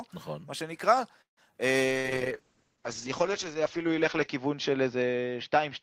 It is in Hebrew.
נכון. מה שנקרא. אה, אז יכול להיות שזה אפילו ילך לכיוון של איזה